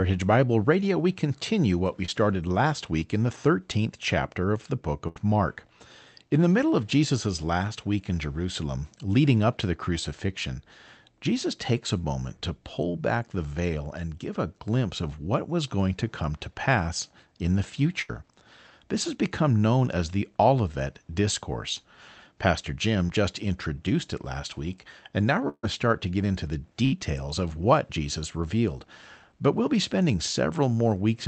Heritage Bible Radio, we continue what we started last week in the 13th chapter of the book of Mark. In the middle of Jesus' last week in Jerusalem, leading up to the crucifixion, Jesus takes a moment to pull back the veil and give a glimpse of what was going to come to pass in the future. This has become known as the Olivet Discourse. Pastor Jim just introduced it last week, and now we're going to start to get into the details of what Jesus revealed. But we'll be spending several more weeks